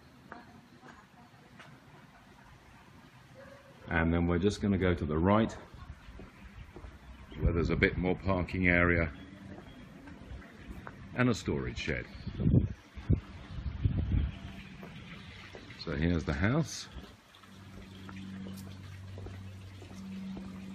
And then we're just going to go to the right where there's a bit more parking area and a storage shed. So here's the house.